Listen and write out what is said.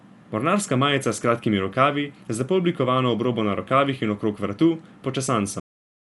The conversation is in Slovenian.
Mornarska majica s kratkimi rokavi, z lepo oblikovano obrobo na rokavih in okrog vratu, počesan